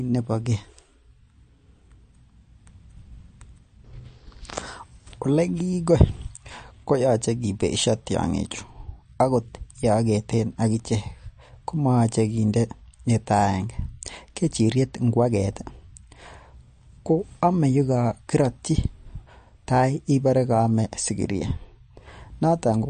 nyin bo ge. oleegiigoi ko yoche kibesha tiang'ik chu akot yeageten akichek, koma yoche kinde yetaaenge. Kechiriet ingo aget ko ame yekakiratyi tai ibore kaame sigiryet. Noton ko